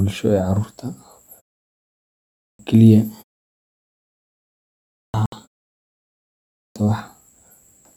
bulsho ee carruurta. keliya wax